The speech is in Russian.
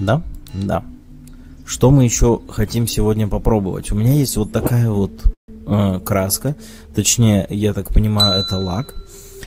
Да? Да. Что мы еще хотим сегодня попробовать? У меня есть вот такая вот э, краска, точнее, я так понимаю, это лак.